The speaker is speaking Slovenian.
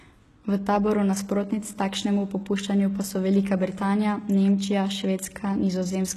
V taboru nasprotnic takšnemu popuščanju pa so Velika Britanija, Nemčija, Švedska, Nizozemska